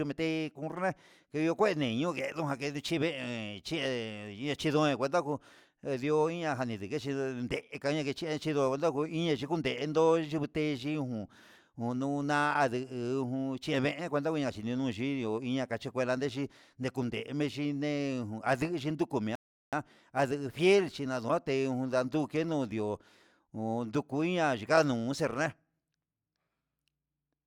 namende unrá nikujeni yudeno, nojani chi ngué enche nguedangu dioniña najachindeche ndekaña chinda chindo'o odajuinia ndakunde endo ndiguiche ndijun uduna nachivee ne cuenta kuneña na kachidio kué ndandechi ndekude me chinee dejun adivichi nduku me'a adue fiere chen naduate ndaduu ndio nukuinia ndakanuu xhena'a.